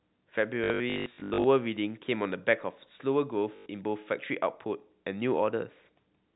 February's lower reading came on the back of slower growth in both factory output and new orders